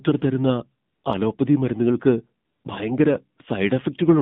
doctor തരുന്ന allopathy മരുന്നുകൾക്ക് ഭയങ്കര സൈഡ് ഇഫക്ടുകൾ